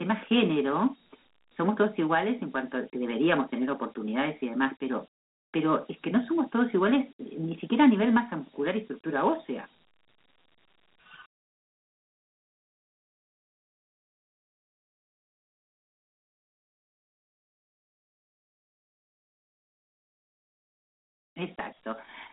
tema género, somos todos iguales en cuanto a que deberíamos tener oportunidades y demás, pero, pero es que no somos todos iguales eh, ni siquiera a nivel masa muscular y estructura ósea. Exacto.